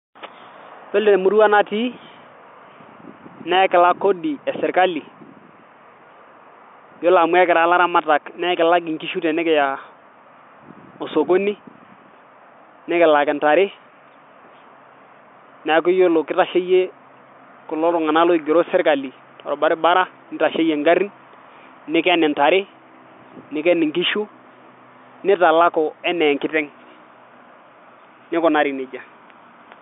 Ore temurua natii naa ekilak kodi esirkali iyiolo amu ekira ilaramatak neekilak inkishu tenikiya osokoni nikilak intare neeku iyiolo kitasheyie kulo tung'anak ooigero sirkali torbaribara neitasheyie ingarin niken intare niken inkishu neitalaku enaa enkiteng neikunari nejia.